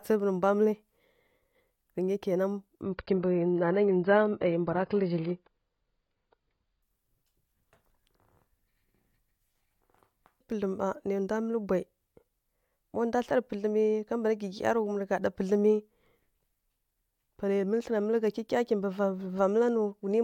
kamata nǝ mnwa mǝlǝ ghǝyǝ kǝnan kimbǝ nanayǝ nja miyǝ mbwara kǝl zhǝdlyǝ pǝdlim mma nǝ ndwa mǝl bwahyi ma ndwara tlǝr pǝdlim wa mbana gǝgi ˈyatǝghum pǝdlim panǝ mǝl tlǝ mǝl gha kikya kimbǝ va mǝla nu wunǝ